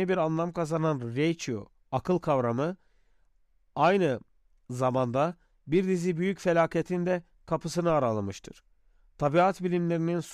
bir anlam kazanan ratio, akıl kavramı, aynı zamanda bir dizi büyük felaketin de kapısını aralamıştır. Tabiat bilimlerinin